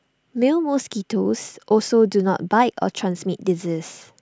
male mosquitoes also do not bite or transmit disease